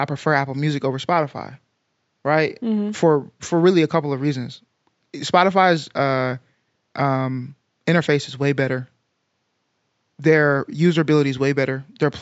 I prefer Apple Music over Spotify, right? Mm-hmm. For for really a couple of reasons. Spotify's uh, um, interface is way better their usability is way better. Their